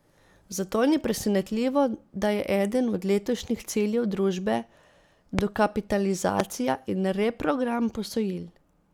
Zato ni presenetljivo, da je eden od letošnjih ciljev družbe dokapitalizacija in reprogram posojil.